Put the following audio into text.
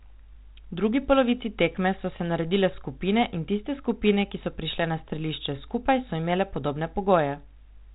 V drugi polovici tekme so se naredile skupine in tiste skupine, ki so prišle na strelišče skupaj, so imele podobne pogoje.